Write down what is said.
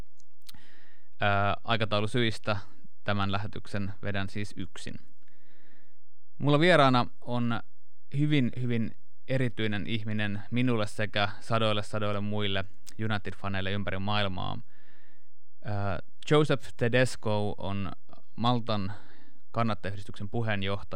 Ää, aikataulusyistä tämän lähetyksen vedän siis yksin. Mulla vieraana on hyvin, hyvin erityinen ihminen minulle sekä sadoille sadoille muille United-faneille ympäri maailmaa – Äh, Joseph Tedesco on Maltan kannattajayhdistyksen puheenjohtaja,